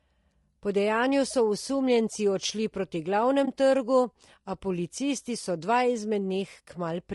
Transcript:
Po dejanju so osumljenci odšli proti Glavnemu trgu, a policisti so dva izmed njih kmalu